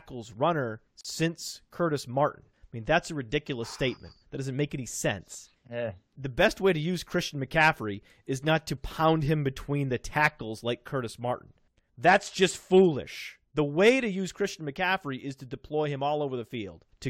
tackles runner since Curtis Martin. I mean, that's a ridiculous statement. That doesn't make any sense. Yeah. The best way to use Christian McCaffrey is not to pound him between the tackles like Curtis Martin. That's just foolish. The way to use Christian McCaffrey is to deploy him all over the field, to